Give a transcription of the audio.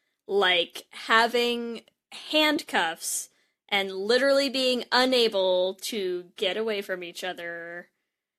like having handcuffs and literally being unable to get away from each other.